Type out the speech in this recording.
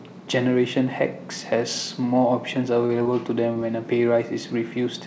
generation X has most options available to them when A pay rise is refused